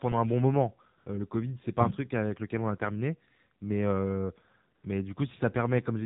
pendant un bon moment. le Covid, c'est pas un mm. truc avec lequel on a terminé, mais mais du coup, si ça permet, comme j'ai